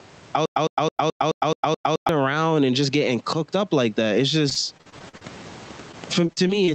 out around and just getting cooked up like that. It's just for, to me